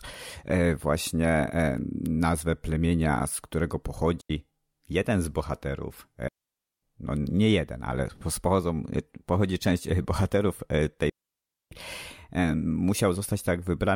właśnie nazwę plemienia, z którego pochodzi jeden z bohaterów no nie jeden, ale pochodzą, pochodzi część e, bohaterów e, tej e, musiał zostać tak wybrany